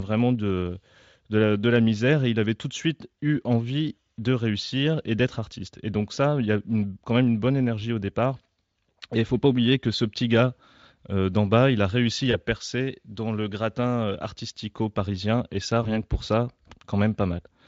vraiment de, de la, misère, et il avait tout de suite eu envie de réussir et d'être artiste. Et donc ça, il y a quand même une bonne énergie au départ. Et il faut pas oublier que ce petit gars, euh, d'en bas, il a réussi percer dans le gratin euh, artistico-parisien, et ça, rien que pour ça, quand même pas mal.